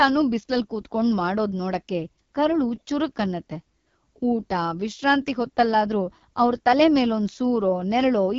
ಬಿಸ್ಲಲ್ ಕೂತ್ಕೊಂಡ್‌ ಮಾಡೋದ್ನೋಡಕ್ಕೆ ಕರುಳು ಚುರುಕ್‌ ಅನ್ನತ್ತೆ. ಊಟ, ವಿಶ್ರಾಂತಿ ಹೊತ್ತಲ್ಲಾದ್ರೂ ಅವ್ರ್‌ ತಲೆ ಮೇಲೊಂದ್‌ ಸೂರೋ, ನೆರಳೋ